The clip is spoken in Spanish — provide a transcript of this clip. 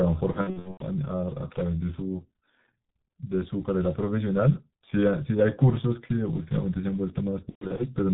van forjando a, a- a través de su, de su carrera profesional. Sí, ha- sí hay cursos que últimamente se han vuelto más populares, pero